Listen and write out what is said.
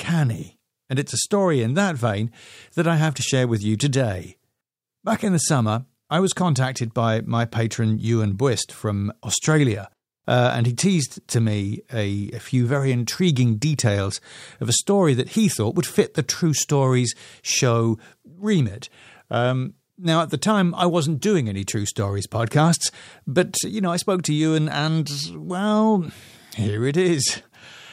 uncanny. And it's a story in that vein that I have to share with you today. Back in the summer, I was contacted by my patron Ewan Buist from Australia, uh, and he teased to me a, a, few very intriguing details of a story that he thought would fit the True Stories show remit. Um, now, at the time, I wasn't doing any True Stories podcasts, but, you know, I spoke to Ewan, and, well, here it is.